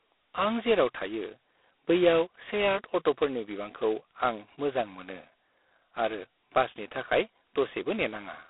आं जेराव थायो बैयाव शेयार्ड अट'फोरनि बिबांखौ आं मोजां मोनो आरो बासनि थाखाय दसेबो नेनाङा।